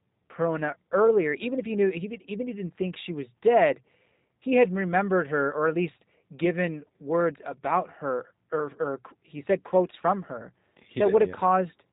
Parona earlier? Even if he knew, even even he didn't think she was dead, he had remembered her, or at least given words about her, or, or he said quotes from her he that would have yeah. caused